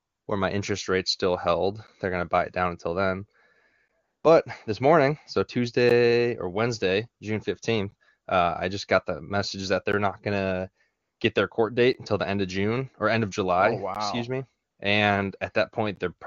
where my interest rate still held. They're going to buy it down until then. But this morning, so Tuesday or Wednesday, June 15th, uh, I just got the message that they're not going to get their court date until the end of June or end of July. Oh, wow. Excuse me. And at that point, they're